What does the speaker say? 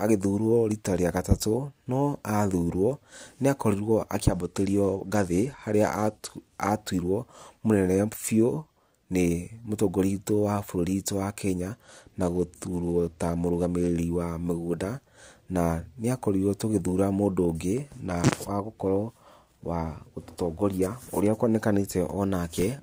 agĩthurwo rita rĩa gatatũ, no athurwo nĩakorirwo akĩambatĩrio ngathĩ harĩa atuirwo mũnene biũ nĩ mũtongoria witũ wa bũrũri witũ wa Kenya, na gũthurwo ta mũrũgamĩrĩri wa mĩgũnda na nĩakorirwo tũgĩthura mũndũ ũngĩ na wa gũkorwo wa gũtũtongoria, ũrĩa kuonekanĩte onake